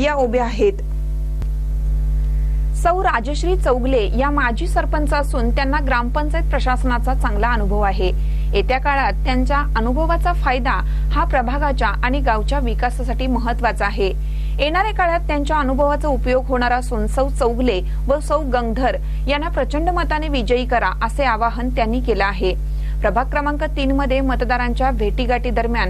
या उभ्या आहेत सौ राजश्री चौगले या माजी सरपंच असून त्यांना ग्रामपंचायत प्रशासनाचा चांगला अनुभव आहे येत्या काळात त्यांच्या अनुभवाचा फायदा हा प्रभागाच्या आणि गावच्या विकासासाठी महत्वाचा आहे येणाऱ्या काळात त्यांच्या अनुभवाचा उपयोग होणार असून सौ चौगले व सौ गंगधर यांना प्रचंड मताने विजयी करा असे आवाहन त्यांनी केलं आहे प्रभाग क्रमांक तीन मध्ये मतदारांच्या भेटीगाठी दरम्यान